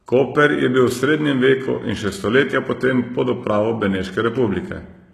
Koper je bil v srednjem veku in še stoletja potem pod upravo Beneške republike.